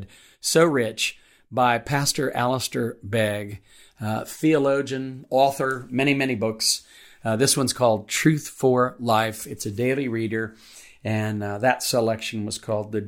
so rich, by Pastor Alistair Begg, uh, theologian, author, many, many books. Uh, this one's called Truth for Life. It's a daily reader. And uh, that selection was called The